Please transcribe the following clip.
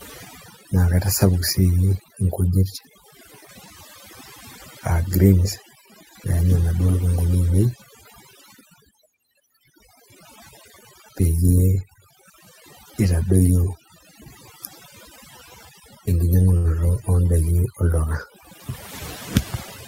naa kaitasapuk sii nkujit aa greens peenya inaduo lukunguni ainei peyie itadpyio enkinyangunoto oon'daiki olduka